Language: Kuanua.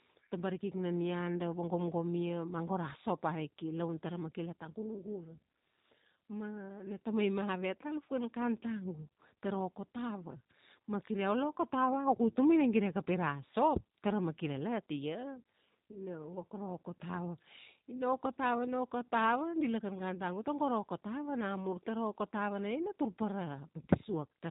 tabarikik na nian da vagomgom ia, ma go ra sop ari ki, laun tara makilalat, a gunugura. Ma na tamai mavet alup kankan tagu. Tara oko tava. Ma kir iau la oko tava vakuku. Tumu ina gire kapi ra sop tara makilalat ia, ina vokra oko tava. Ina oko tava oko tava, dila kankan tagu tago ra oko tava namur tara oko tava na ina tur pa ra mapisuak tara